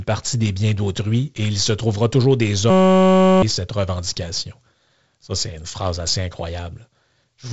partie des biens d'autrui et il se trouvera toujours des cette revendication. Ça, c'est une phrase assez incroyable. Je vous